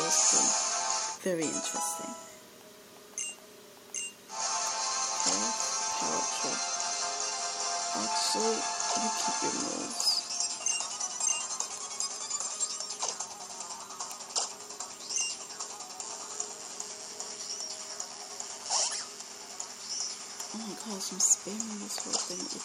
those two. Very interesting. Okay, power trip. Actually, you keep your move. Oh my gosh, I'm spamming this whole thing with